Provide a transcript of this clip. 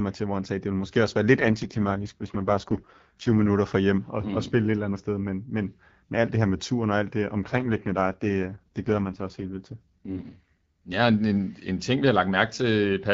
mig til, hvor han sagde, at det ville måske også være lidt antiklimatisk, hvis man bare skulle 20 minutter fra hjem og, mm. og spille et eller andet sted. Men, men med alt det her med turen og alt det omkringliggende der, det, det glæder man sig også helt vildt til. Mm. Ja, en, en ting, vi har lagt mærke til,